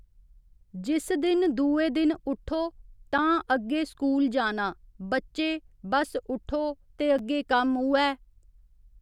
जिस दिन दूए दिन उठ्ठो तां अग्गे स्कूल जाना बच्चे बस उट्ठो ते अग्गे कम्म उ'ऐ